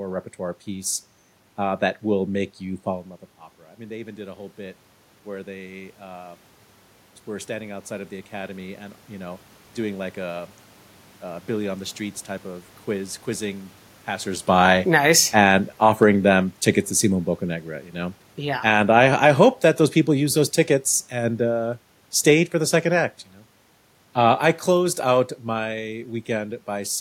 repertoire piece uh, that will make you fall in love with opera. I mean, they even did a whole bit where they uh, were standing outside of the academy and you know doing like a, a Billy on the Streets type of quiz, quizzing passersby. Nice. And offering them tickets to Simon Boccanegra, you know? Yeah. And I, I hope that those people use those tickets and uh, stayed for the second act, you know? Uh, I closed out my weekend by